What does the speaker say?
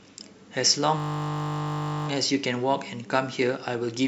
as long as you can walk and come here I will give